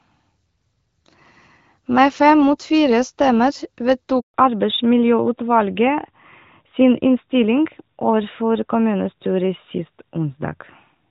Med fem mot fire stemmer vedtok arbeidsmiljøutvalget sin innstilling overfor kommunestyret sist onsdag.